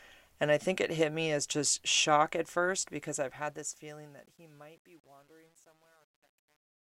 And I think it hit me as just shock at first because I've had this feeling that he might be wandering somewhere or he got transported